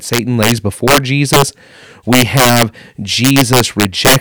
Satan lays before Jesus. We have Jesus rejected